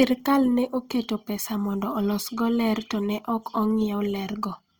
Sirkal ne oketo pesa mondo olosgo ler to ne ok ong'iew lergo.